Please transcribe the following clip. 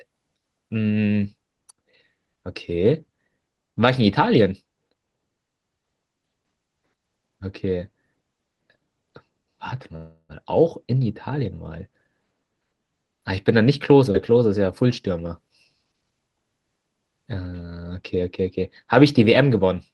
Mm, okay. War ich in Italien? Okay. Warte mal, auch in Italien mal. Ah, ich bin dann nicht Klose, Klose ist ja Fullstürmer. Äh, okay, okay, okay. Habe ich die WM gewonnen?